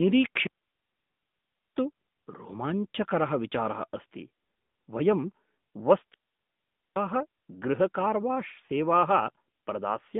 अनिरीक्षितः रोमाञ्चकरः विचारः अस्ति, वयं वस्तुतः सुकराः गृहकार्वाश्सेवाः प्रदास्यामः।